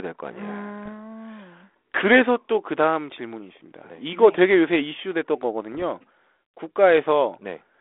될 거 아니에요. 음... 그래서 또 그 다음 질문이 있습니다. 네. 이거 네. 되게 요새 이슈됐던 거거든요. 국가에서 네.